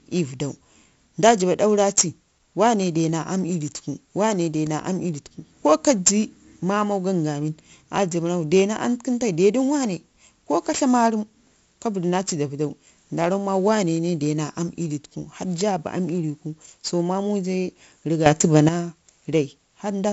ii vədau. Nda dibba ɗaura ci wane de naa aam ii rii tuku. Wane de naa aam ii rii tuku ko ti mamamu gangamin aa dibba ramau de naa aam tukun tai dadain wane ko ka tlaa marəm ka varr naci da vədau nda ramau ma, wane ne de naa aam ii rii tuku henr jaa bii aam ii rii tuku so mamujaye rigata bana rai harr nda